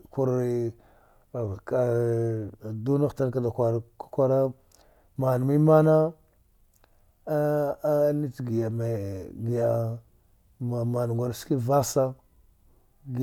dunati tar kada kwar kwa kwara man mimana maman ski vassa gi’a